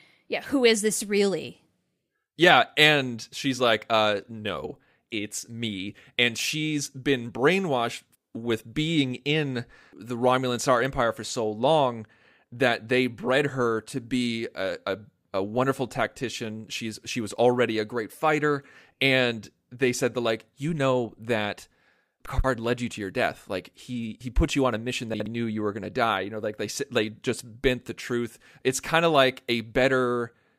Yeah, who is this really? Yeah, and she's like, uh, no, it's me. And she's been brainwashed with being in the Romulan Star Empire for so long that they bred her to be a, a, a wonderful tactician. She's she was already a great fighter, and they said the like, you know that Picard led you to your death. Like he he put you on a mission that he knew you were going to die. You know, like they they just bent the truth. It's kind of like a better